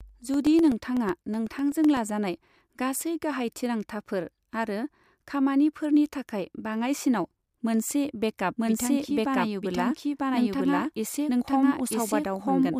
जुदि नोंथाङा नोंथांजों लाजानाय गासै गाहाय थिरांथाफोर आरो खामानिफोरनि थाखाय बाङायसिनाव मोनसे बेकआप बिथांखि बानायोबोला नोंथाङा एसे खम उसाव बादाव मोनगोन।